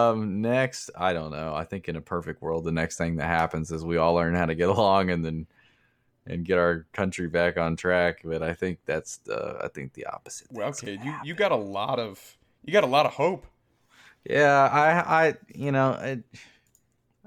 next, I don't know. I think in a perfect world, the next thing that happens is we all learn how to get along and then and get our country back on track. But I think that's the I think the opposite. Well, okay, you you got a lot of you got a lot of hope. Yeah, I I you know it,